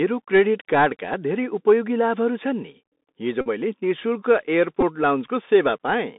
मेरो क्रेडिट कार्डका धेरै उपयोगी लाभहरू छन् नि। हिजो मैले निःशुल्क एयरपोर्ट लाउन्जको सेवा पाएँ।